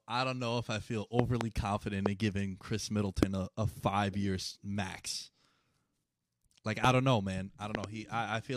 I don't know if I feel overly confident in giving Khris Middleton a, a five years max. Like I don't know, man. I don't know. He I, I feel